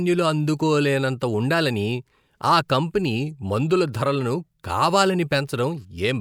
అందుకో లేనంత ఉండాలని ఆ కంపెనీ మందుల ధరలను కావాలని పెంచడం ఏం